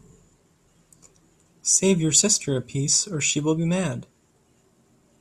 Save you sister a piece, or she will be mad.